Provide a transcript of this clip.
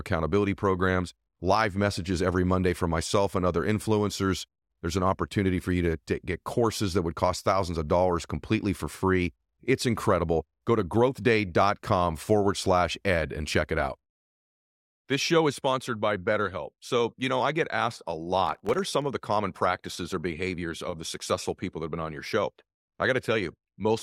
accountability programs, live messages every Monday from myself and other influencers. There's an opportunity for you to get courses that would cost thousands of dollars completely for free. It's incredible. Go to growthday.com forward slash ed and check it out. This show is sponsored by BetterHelp. So, you know, I get asked a lot what are some of the common practices or behaviors of the successful people that have been on your show? I got to tell you, most